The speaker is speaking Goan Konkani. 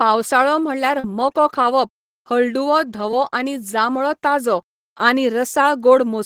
पावसाळो म्हणल्यार मको खावप हळडुवो धवो आनी जांबळो ताज्यो आनी रसाळ गोड